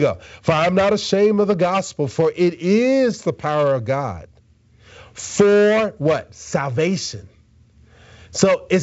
go. For I'm not ashamed of the gospel, for it is the power of God. For what? Salvation. So it's